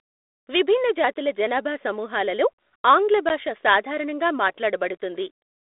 విభిన్న జాతుల జనాభా సమూహాలలో ఆంగ్ల భాష సాధారణంగా మాట్లాడబడుతుంది.